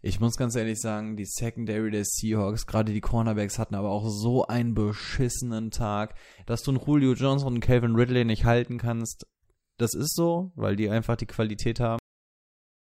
Ich muss ganz ehrlich sagen, die Secondary der Seahawks, gerade die Cornerbacks hatten aber auch so einen beschissenen Tag, dass du einen Julio Jones und einen Calvin Ridley nicht halten kannst. Das ist so, weil die einfach die Qualität haben. Ähm,